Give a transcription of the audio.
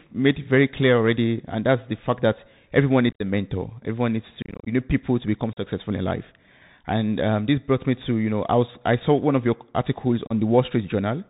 made very clear already, and that's the fact that everyone needs a mentor. Everyone needs to, you know, you need people to become successful in life. And um, this brought me to, you know, I was I saw one of your articles on the Wall Street Journal.